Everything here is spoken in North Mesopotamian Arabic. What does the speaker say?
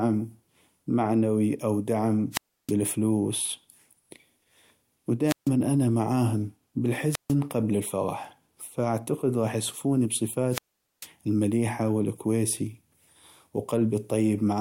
دعم معنوي أو دعم بالفلوس، ودائماً انا معاهم بالحزن قبل الفغح فأعتقد غاح يصفوني بصفاتي المليحة والكويسي وقلبي الطيب